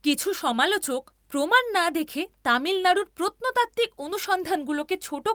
কিছু সমালোচক প্রমাণ না দেখে তামিলনাড়ুর প্রত্নতাত্ত্বিক অনুসন্ধানগুলোকে ছোট